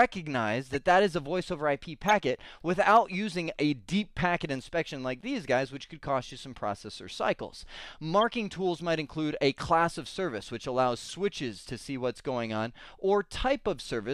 recognize that that is a voice over IP packet without using a deep packet inspection like these guys, which could cost you some processor cycles. Marking tools might include a class of service, which allows switches to see what's going on, or type of service,